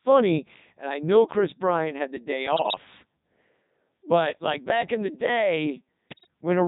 funny, and I know Kris Bryant had the day off. But like back in the day when